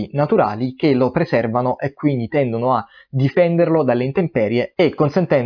naturali che lo preservano e quindi tendono a difenderlo dalle intemperie e consentendo